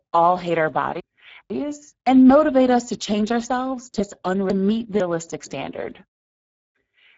all hate our bodies and motivate us to change ourselves to meet this unrealistic standard.